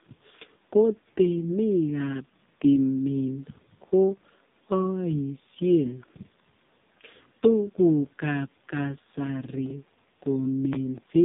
ko temiikab timin koboishen tukukab kasari kominsen